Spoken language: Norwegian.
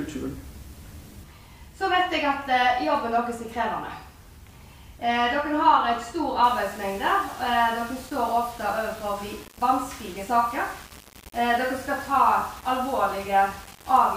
kulturen. Så vet jeg at eh, jobben deres er krevende. Eh, dere har et stor arbeidsmengde. Eh, dere står ofte overfor vanskelige saker. dere skal ta alvorlige